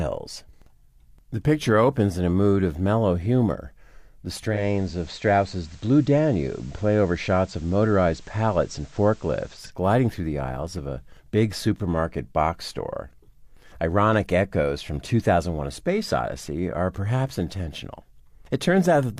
Aisles. The picture opens in a mood of mellow humor. The strains of Strauss's The Blue Danube play over shots of motorized pallets and forklifts gliding through the aisles of a big supermarket box store. Ironic echoes from 2001 A Space Odyssey are perhaps intentional. It turns out that